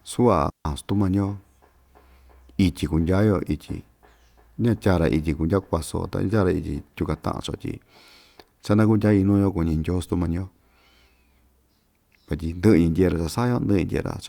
suvaꞌa maa stumañiyo ityi kundya‑yo ityi ña ityaa‑ra ityi kundya kuasu‑yo ta ña itya‑ra ityi tyiñu kataꞌan chii‑yo tyi cha na kundya inuu‑yo kuñi ndyoo stumañiyo vatyi ndɨꞌɨ‑ñi ndyeꞌe‑ra cha saꞌa‑yo ndɨꞌɨ‑ñi ndyeꞌe‑ra